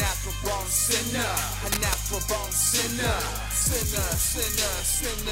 natural born sinner, a natural born sinner, sinner, sinner,